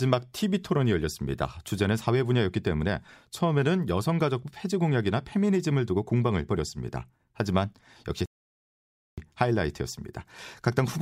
마지막 TV 토론이 열렸습니다. 주제는 사회 분야였기 때문에 처음에는 여성가족부 폐지 공약이나 페미니즘을 두고 공방을 벌였습니다. 하지만 역시 하이라이트였습니다. 각 당